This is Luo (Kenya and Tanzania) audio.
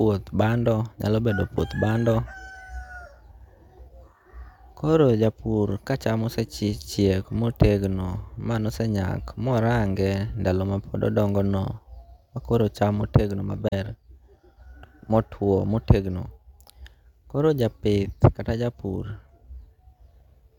puoth bando, nyalo bedo puoth bando. Koro japur ka cham osechiek motegno, ka nosenyak, morange ndalo mane pod odongo no ma koro cham otegno maber motwo motegno. Koro japith kata japur